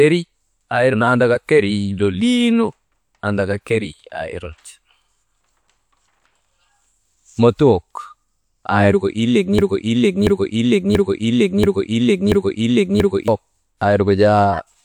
teri aa irnu an kerii lolii nu andaka kerii aa irnu ti, motuwok aa irgu hillek bolŋok aa irgu jaa.